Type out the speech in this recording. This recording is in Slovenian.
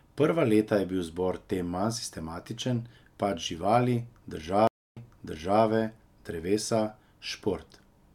Prva leta je bil izbor tem manj sistematičen, pač živali, države, drevesa, šport ...